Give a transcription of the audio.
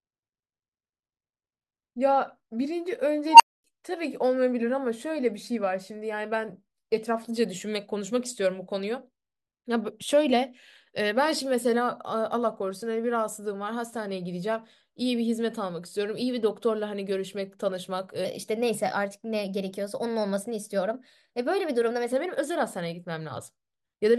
Ya birinci öncelik tabii ki olmayabilir ama şöyle bir şey var şimdi yani ben etraflıca düşünmek, konuşmak istiyorum bu konuyu. Ya b- şöyle e, ben şimdi mesela a- Allah korusun hani bir rahatsızlığım var hastaneye gideceğim. İyi bir hizmet almak istiyorum. İyi bir doktorla hani görüşmek, tanışmak e, işte neyse artık ne gerekiyorsa onun olmasını istiyorum. E böyle bir durumda mesela benim özel hastaneye gitmem lazım. Ya da